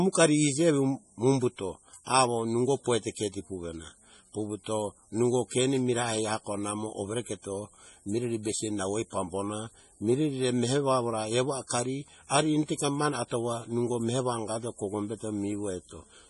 ija awo humbuto awo ningo pojeto keti ueh vuvena, vuvuto ningo kene mirai eh heako namo overeketo mireri besi nau eh pambona, mireri re meva awora evo akari arri enite kanite mane atova nogo meva angato eto koko be eto mivo eto